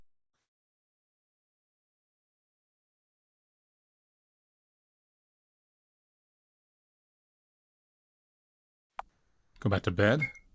Go back to bed?